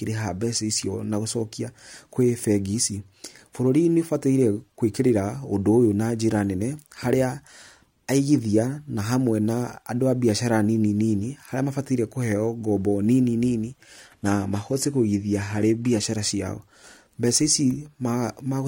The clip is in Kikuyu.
makĩrĩha mbeca icio na gũcokia kwĩ bengi ici. Bũrũri nĩũbataire gwĩkĩrĩra ũndũ ũyũ na njĩra nene, harĩa aigithia, na hamwe na andũ a biacara nini nini, harĩa mabataire kũheo ngombo nini nini, na mahote kũigithia harĩ biacara ciao. Mbeca ici